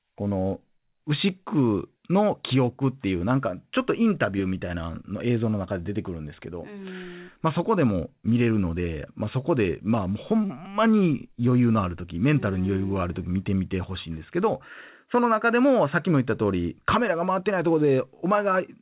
この牛久の記憶っていうなんかちょっとインタビューみたいなの映像の中で出てくるんですけど、まあ、そこでも見れるので、まあ、そこでまあほんまに余裕のある時メンタルに余裕がある時見てみてほしいんですけどその中でもさっきも言った通りカメラが回ってないとこでお前が